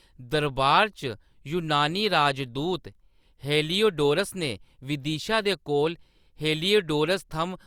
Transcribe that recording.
दरबार च यूनानी राजदूत हेलियोडोरस ने विदिशा दे कोल हेलियोडोरस थ'म्म